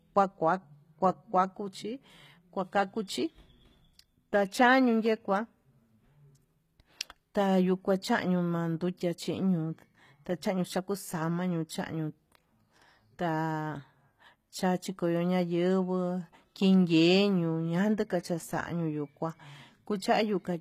kuakia ko'o kua kuchi kuakakuchi tachañuu yekuá tayuu kuachañio mandukia chiño'o tachaño xakumaña ñuu cha'a ñuu ta'a chachikoño ña'a yenguó, kinki ñuu ñañuu chakaxa'a ñuñu kuá kuchayio kachi